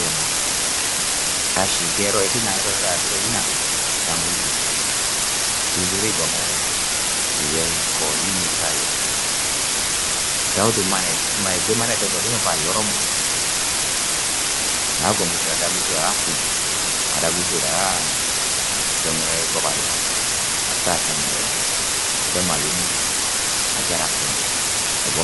ọyọngọ ashi ga ẹrọi bẹ inang, ẹrọi-ẹrọi aboro bẹ inang isang uzod, wa uzod igọmọ iwaikọ, iwi ina ayọrọ, gayẹ odo ẹgbẹ mann ẹdọdọp yẹ ẹmẹ evoi ayọrọ mo, ma agọmọ uzod ada ga uzod ara afe ubu, ma ada ga uzod ara atọn ẹgọp ayọ, afẹ asanga ayọ, afẹ mọ ayenye mọ, ajat afẹnẹ agọm